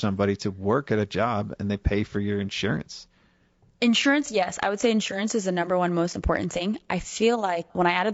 somebody to work at a job and they pay for your insurance. Insurance, yes, I would say insurance is the number one most important thing. I feel like when I added